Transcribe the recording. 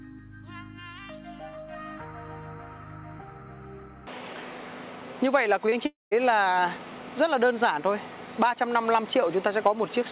Như vậy là quý anh chị là rất là đơn giản thôi 355 triệu chúng ta sẽ có một chiếc